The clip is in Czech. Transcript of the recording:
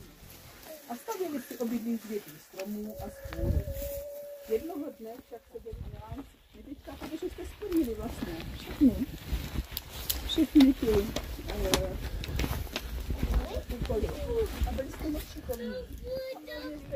obydlí z větví stromů a z kůry. Jednoho dne však se dělám, my teďka tady jste splnili vlastně všechny, všechny ty